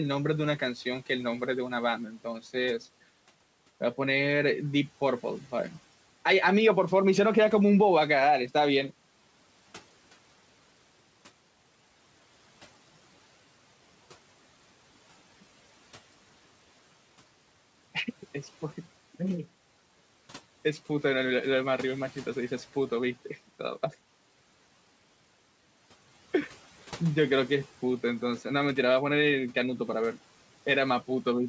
el nombre de una canción que el nombre de una banda. Entonces, voy a poner Deep Purple. Vale. Ay, amigo, por favor, me hicieron quedar como un bobo acá. Dale, está bien. Es, pu- es puto, no, lo, lo más arriba es machito, se dice es puto, ¿viste? Yo creo que es puto, entonces. No, mentira, voy a poner el canuto para ver. Era más puto,